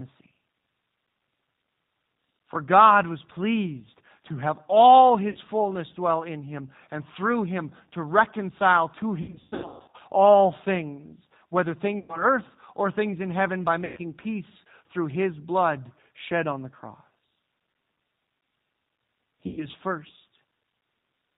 For God was pleased to have all his fullness dwell in him, and through him to reconcile to himself all things, whether things earth or things in heaven, by making peace through his blood shed on the cross. He is first,